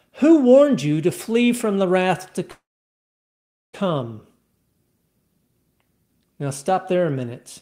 who warned you to flee from the wrath to come? Now, stop there a minute.